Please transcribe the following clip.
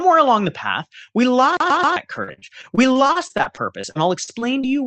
along the path, we lost that courage. We lost that purpose. And I'll explain to you